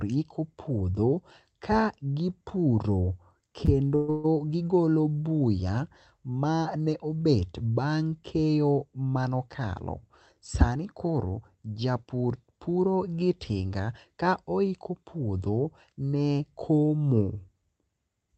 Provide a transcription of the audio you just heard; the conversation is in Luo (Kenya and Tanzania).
iko puodho ka gipuro kendo gigolo buya mane obet bang' keyo mane okalo. Sani japur puro gi tinga ka oiko puodho ne komo.